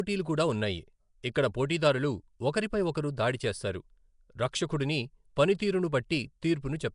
పోటీలు కూడా ఉన్నాయి, ఇక్కడ పోటీదారులు ఒకరిపై ఒకరు దాడి చేస్తారు, రక్షకుడుని పనితీరును బట్టి తీర్పుని